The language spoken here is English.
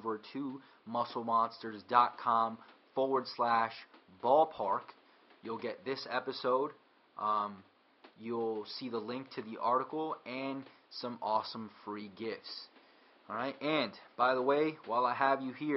to musclemonsters.com forward slash ballpark, you'll get this episode. Um, you'll see the link to the article and some awesome free gifts. All right, and by the way, while I have you here,